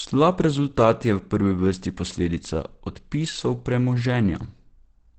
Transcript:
Slab rezultat je v prvi vrsti posledica odpisov premoženja.